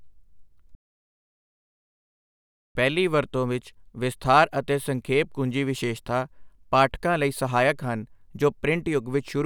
ਪਹਿਲੀ ਵਰਤੋਂ ਵਿੱਚ ਵਿਸਥਾਰ ਅਤੇ ਸੰਖੇਪ ਕੁੰਜੀ ਵਿਸ਼ੇਸ਼ਤਾ ਪਾਠਕਾਂ ਲਈ ਸਹਾਇਕ ਹਨ ਜੋ ਪ੍ਰਿੰਟ ਯੁੱਗ ਵਿੱਚ ਸ਼ੁਰੂ